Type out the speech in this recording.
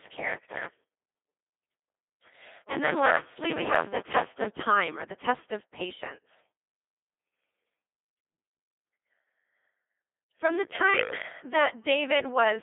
character. And then lastly, we have the test of time or the test of patience. From the time that David was